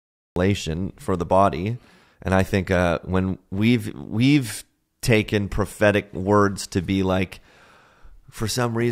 consolation for the body. And I think uh, when we've we've taken prophetic words to be like for some